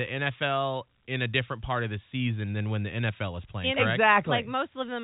NFL in a different part of the season than when the NFL is playing. In, correct? Exactly. Like most of them